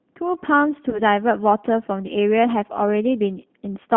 two pumps to divert water from the area have already been installed